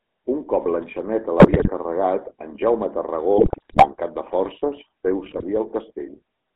Un cop l'enxaneta l'havia carregat, en Jaume Tarragó, mancat de forces, féu cedir el castell.